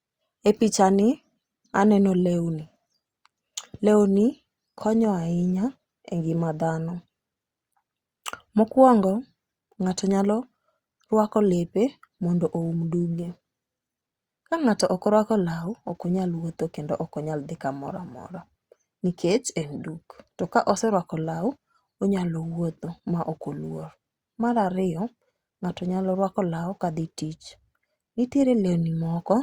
E pichani aneno leuni. Leuni konyo ainya e ngima dhano. Mokuongo ng'ato nyalo ruako lepe mondo oum duge. Ka ng'ato okoruako lau okonyal wuotho kendo okonyal dhi kamoramora nikech en duk. To ka oseruako lau onyalowuotho ma okoluor. Mar ariyo ng'ato nyalo ruako lau kadhi tich. Nitiere leuni moko